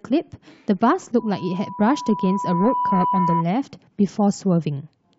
clip the bus looked like it had brushed against a road curb on the left before swerving